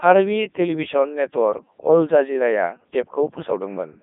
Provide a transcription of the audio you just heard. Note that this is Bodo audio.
आरबि टेलिभिजन नेटवार्क अल जजिराया टेपखौ फोसावदोंमोन।